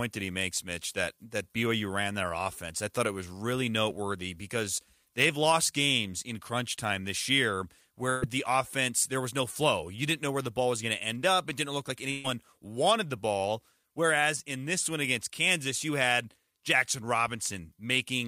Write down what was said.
that he makes, Mitch. That that BYU ran their offense. I thought it was really noteworthy because they've lost games in crunch time this year where the offense there was no flow. You didn't know where the ball was going to end up. It didn't look like anyone wanted the ball. Whereas in this one against Kansas, you had Jackson Robinson making